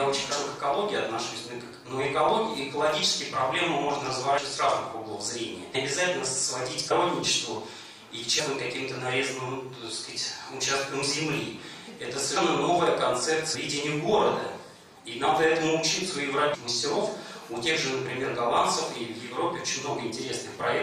очень хорошо к экологии отношусь, ну, но экологии, экологические проблемы можно разворачивать с разных углов зрения. обязательно сводить к огородничеству и частным каким-то нарезанным ну, так сказать, участком земли. Это совершенно новая концепция видения города. И надо этому учиться у европейских мастеров, у тех же, например, голландцев, и в Европе очень много интересных проектов